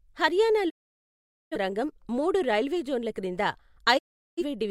హర్యానాలోని యంత్రాంగం మూడు రైల్వే జోన్ల క్రింద రైల్వే